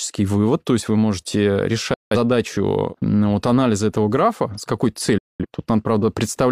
вывод, то есть вы можете решать задачу ну, вот анализа этого графа с какой целью. Тут надо, правда, представлять